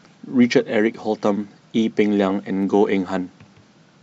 Richard Eric Holttum Ee Peng Liang and Goh Eng Han